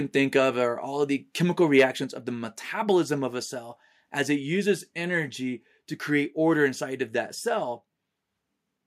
think of are all of the chemical reactions of the metabolism of a cell as it uses energy to create order inside of that cell.